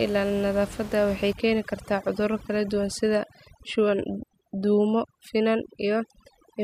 lailalin nadafada waxay kenikarta cuduro kaladuwaan sidha shuwaan dumo, finan iyo